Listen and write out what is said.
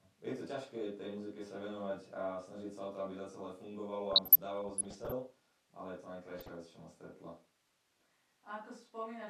je to ťažké tej muzike sa venovať a snažiť sa o to, aby to celé fungovalo, aby to dávalo zmysel, ale je to najkrajšia vec, čo ma stretla. A ako spomínaš